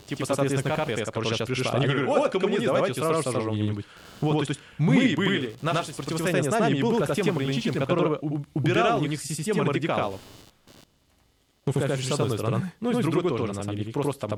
типа, соответственно, Кортес, который сейчас пришла. Они говорят, вот, коммунист, давайте ее сразу же сожжем где-нибудь. Вот, то есть мы были, наше противостояние с нами и был как раз тем ограничителем, который убирал у них из системы радикалов. Ну, в крайнем случае с одной стороны. Ну, и с другой тоже, на самом деле. Их просто там